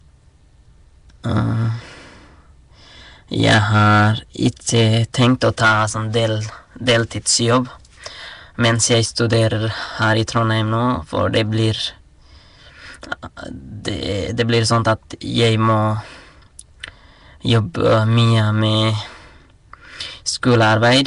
Jeg har ikke tenkt å ta sånn del deltidsjobb mens jeg studerer her i Trondheim nå, for det blir det det blir sånt at jeg må jobbe mye med skolearbeid.